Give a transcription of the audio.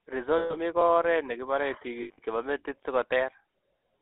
Rhizotomi koo oreet nekiparee tigitik chepoo metit sikoteer